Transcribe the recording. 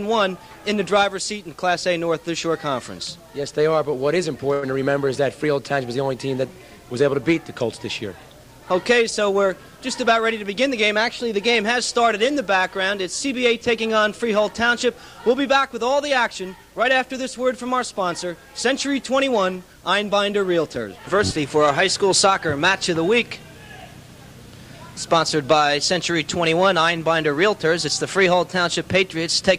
and 1 in the driver's seat in Class A North this Shore Conference. Yes, they are, but what is important to remember is that Freehold Township was the only team that was able to beat the Colts this year. Okay, so we're just about ready to begin the game. Actually, the game has started in the background. It's CBA taking on Freehold Township. We'll be back with all the action right after this word from our sponsor, Century 21 Einbinder Realtors. University for our high school soccer match of the week. Sponsored by Century 21 Einbinder Realtors, it's the Freehold Township Patriots taking